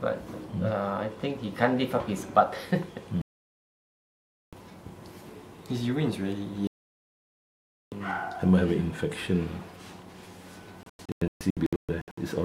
but mm. uh, I think he can't lift up his butt. mm. His urine is very yellowish. I might have an infection. You can see below there. It's all,